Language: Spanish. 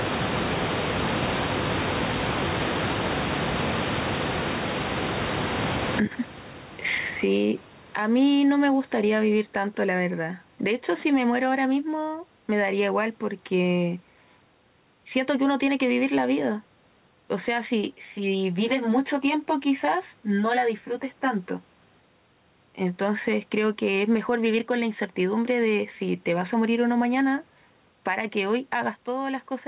Sí, a mí no me gustaría vivir tanto, la verdad. De hecho, si me muero ahora mismo, me daría igual porque siento que uno tiene que vivir la vida. O sea, si, si vives mucho tiempo, quizás no la disfrutes tanto. Entonces, creo que es mejor vivir con la incertidumbre de si te vas a morir o no mañana para que hoy hagas todas las cosas